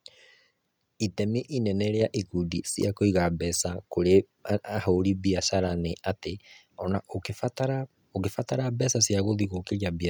Itemi inene rĩa ikundi cia kũiga mbeca kũrĩ ahũri biacara nĩ atĩ, ona ũngĩ batara mbeca cia gũthiĩ gũkĩrĩa